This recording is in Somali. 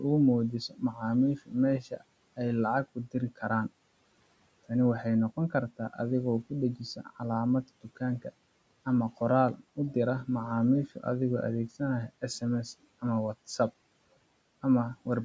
ugu muujiso macaamiisha meesha ay lacagta ku diri karaan. Tani waxay noqon kartaa adigoo ku dhejisa calaamad dukaanka, ama qoraal u dira macaamiisha adigoo adeegsanaya SMS, WhatsApp, ama